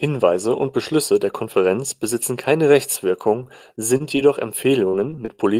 Hinweise und Beschlüsse der Konferenz besitzen keine Rechtswirkung, sind jedoch Empfehlungen mit